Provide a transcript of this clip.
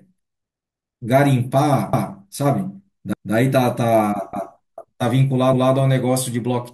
garimpar, sabe? Daí tá, Uhum. tá, tá vinculado ao negócio de